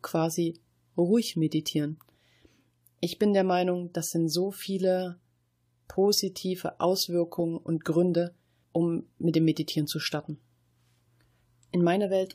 quasi ruhig meditieren. Ich bin der Meinung, das sind so viele positive Auswirkungen und Gründe, um mit dem Meditieren zu starten. In meiner Welt